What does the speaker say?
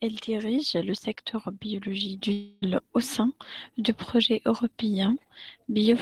Elle dirige le secteur biologie du sol au sein du projet européen